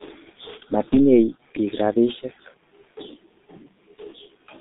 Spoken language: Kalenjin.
Matinye piik rapisyek.